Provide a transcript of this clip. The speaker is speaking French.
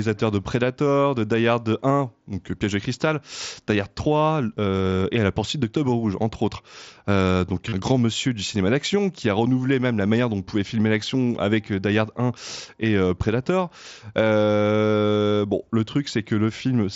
réalisateur de Predator, de Die Hard 1, donc euh, Piège de cristal, Die Hard 3 euh, et à la poursuite d'Octobre Rouge, entre autres. Euh, donc un grand monsieur du cinéma d'action qui a renouvelé même la manière dont on pouvait filmer l'action avec Die Hard 1 et Predator. bon, le truc c'est que le film